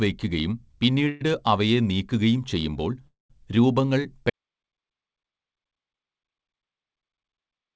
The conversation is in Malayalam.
വയ്ക്കുകയും പിന്നീട് അവയെ നീക്കുകയും ചെയ്യുമ്പോൾ രൂപങ്ങൾ